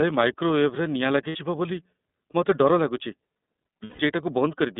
ମାଇକ୍ରୋୱେଭ୍‌ରେ ନିଆଁ ଲାଗିଯିବ ବୋଲି ମତେ ଡର ଲାଗୁଚି । ପ୍ଲିଜ୍ ଏଇଟାକୁ ବନ୍ଦ କରିଦିଅ ।